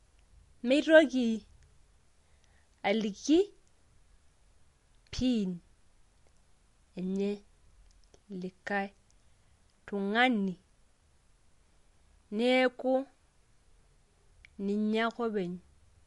mitoki aliki pin eneye likae tungani neeku ninye ake openy